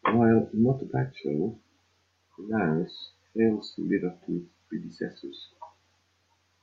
While not a bad show, 'Louse' fails to live up to its predecessors.